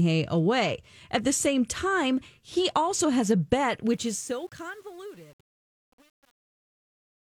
away. At the same time, he also has a bet which is so convoluted with um so that he can